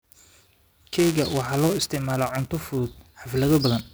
Keega waxaa loo isticmaalaa cunto fudud xaflado badan.